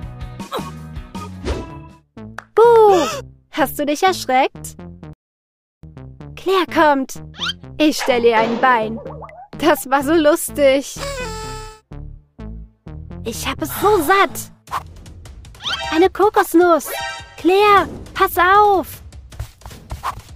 Buh! Hast du dich erschreckt? Claire kommt. Ich stelle ihr ein Bein. Das war so lustig. Ich habe es so satt. Eine Kokosnuss. Claire, pass auf.